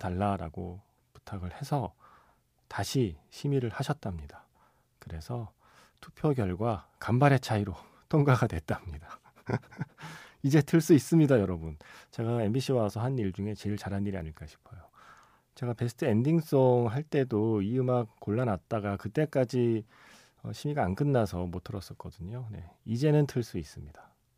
달라라고 부탁을 해서 다시 심의를 하셨답니다. 그래서 투표 결과 간발의 차이로 통과가 됐답니다. 이제 틀 수 있습니다, 여러분. 제가 MBC 와서 한 일 중에 제일 잘한 일이 아닐까 싶어요. 제가 베스트 엔딩송 할 때도 이 음악 골라놨다가 그때까지 어, 심의가 안 끝나서 못 들었었거든요. 네. 이제는 틀 수 있습니다.